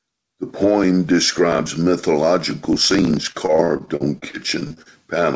The poem describes mythological scenes carved on kitchen